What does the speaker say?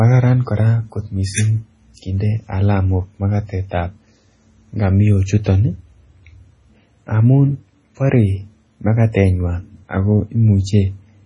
makararan kot mising kinde alamok ngamiochuto makararan kot mising kinde alamok batet ab ngamiochuto amun barei makatenywan ago imuche